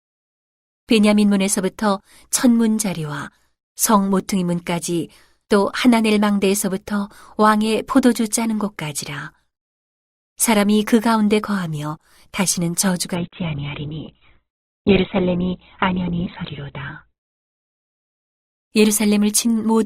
베냐민 문에서부터 천문 자리와 성 모퉁이 문까지 또 하나넬 망대에서부터 왕의 포도주 짜는 곳까지라 사람이 그 가운데 거하며 다시는 저주가 있지 아니하리니 예루살렘이 안연히 서리로다 예루살렘을 친 모든